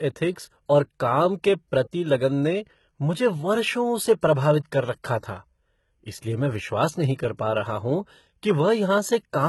ethics और काम के प्रति लगन ने मुझे वर्षों से प्रभावित कर रखा था, इसलिए मैं विश्वास नहीं कर पा रहा हूँ कि वह यहाँ से काम